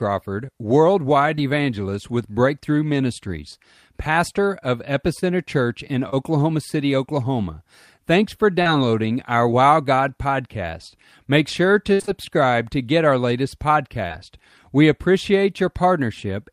Crawford, worldwide evangelist with Breakthrough Ministries, pastor of Epicenter Church in Oklahoma City, Oklahoma. Thanks for downloading our Wow God podcast. Make sure to subscribe to get our latest podcast. We appreciate your partnership,